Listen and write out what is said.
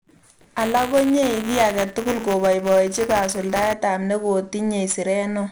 Alak konyei kiy age tugul koboiboichi kasuldaetab nekotinyei siret neo